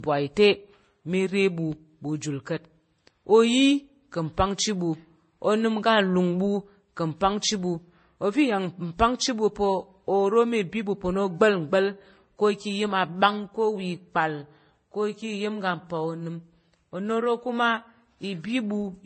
mbwai te mi re ɓu ɓu jul ka̱t oyi ka̱ pangchi ɓu onəm ga lung ɓu ka pangchi ɓu ova̱ ya ya pangchi ɓu pa̱ oro ma ibibu pa̱ no o gbal gbal ko ki yi ma bəng ko wa pal ko ka̱ iya̱m iga mpa, onəm owo ro kuma i ɓuɓu